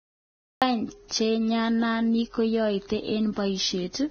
Wany chajanani koyoito ano boishet?